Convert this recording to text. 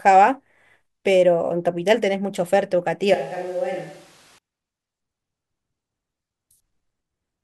trabajaba, pero en Capital tenés mucha oferta educativa, está muy bueno.